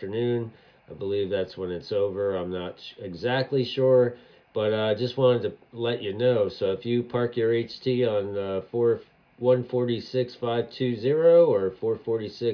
afternoon. I believe that's when it's over. I'm not exactly sure, but I uh, just wanted to let you know. So if you park your HT on uh, 4 five two zero or four forty-six